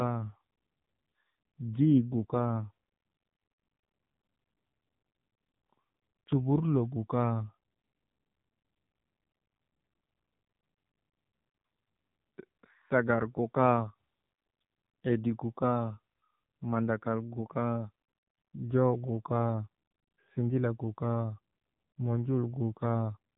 kaa, jigu kaa, cuburlok guk aa, sagar guk aa, edik gu kaa mandakal guk aa, jogu kaa siŋilagu kaa, munjul gu kaa